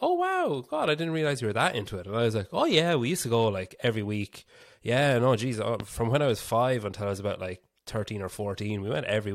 oh, wow, God, I didn't realize you were that into it. And I was like, oh, yeah, we used to go like every week yeah, no, geez, uh, from when I was five until I was about like 13 or 14. We went every